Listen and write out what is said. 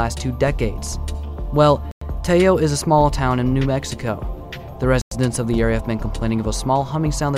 last two decades? Well, Taos is a small town in New Mexico. The residents of the area have been complaining of a small humming sound